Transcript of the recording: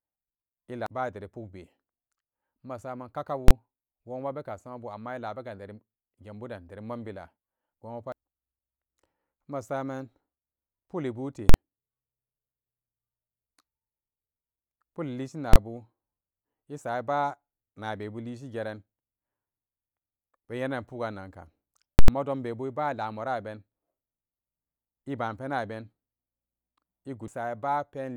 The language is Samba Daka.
ilara deri pukbe imma samen kakabu gunbu ibe ka samabu amma ilara deri pukden deri mambila gubu pat imma saman puli bu ite nabebu lishi geran inenan pukgan amudan aben iba penaben.